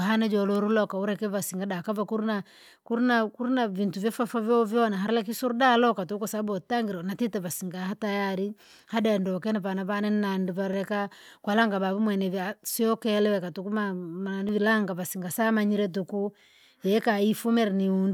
hana jolulula ukaruleka ivasinga dakava kulna, kulna kulna vintu vyafafa vyo- vyona hara kusulda loka tuku kwasabu utangire natite vasinga ha tayari, hade andukena an vana vane na ndri valeka kwalanga vaumwene ni vya siokeleweka tuku ma- maana ilinga vasinga samanyire tuku, yeka ifumire niundi